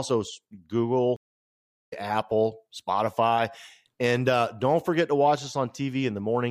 Also, Google Apple, Spotify. And uh, don't forget to watch us on TV in the morning,